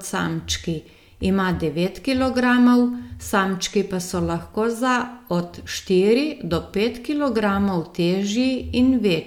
samčki, ima devet kilogramov, samčki pa so lahko za od štiri do pet kilogramov težji in